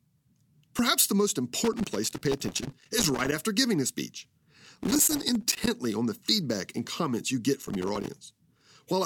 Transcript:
Perhaps the most important place to pay attention is right after giving a speech. Listen intently on the feedback and comments you get from your audience. While